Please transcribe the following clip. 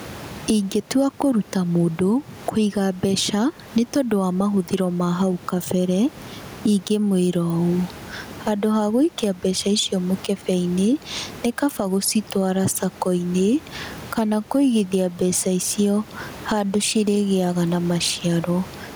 Ingĩtua kũruta mũndũ kũiga mbeca nĩ tondũ wa mahũthĩro ma hau kabere, ingĩmwĩra ũũ, handũ ha gũikia mbeca icio mũkebe-inĩ, nĩ kaba gũcitwara Sacco-inĩ kana kũigithia mbeca icio handũ cirĩgĩaga na maciaro.